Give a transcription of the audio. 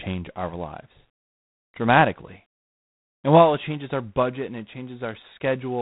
change our lives dramatically. And while it changes our budget and it changes our schedule,